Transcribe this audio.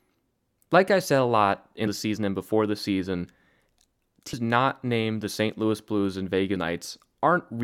like I said a lot in the season and before the season, teams not named the St. Louis Blues and Vegas Knights aren't